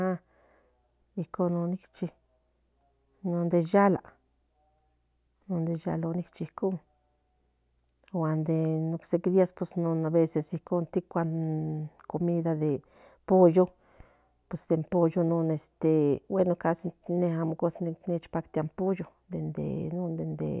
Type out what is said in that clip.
icon onic chi non den yala no den yala onic chi icon huan de noc seki días pos non aveces ivon ticua in comida de pollo pos in pollo non esté bueno non. ne casi amó nichpactia in pollo den non dende